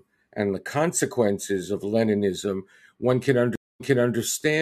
and the consequences of Leninism, one can understand